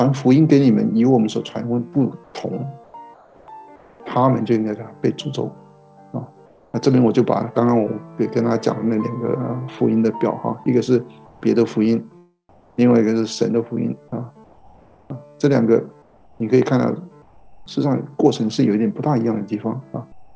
福音给你们，与我们所传的不同，他们就应该这样被诅咒。那这边我就把刚刚我跟跟他讲的那两个福音的表哈，一个是别的福音，另外一个是神的福音啊啊，这两个你可以看到，实际上过程是有一点不大一样的地方啊